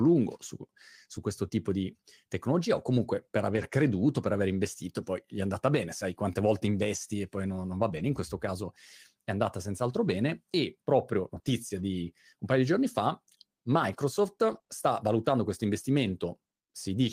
lungo su, su, questo tipo di tecnologia o comunque per aver creduto, per aver investito, poi gli è andata bene, sai quante volte investi e poi non, non va bene, in questo caso è andata senz'altro bene e proprio notizia di un paio di giorni fa, Microsoft sta valutando questo investimento, si dice,